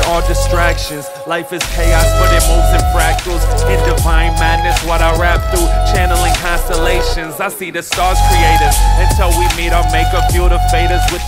all distractions. Life is chaos, but it moves in fractals. In divine madness, what I rap through, channeling constellations. I see the stars creators. Until we meet our maker, feel the faders with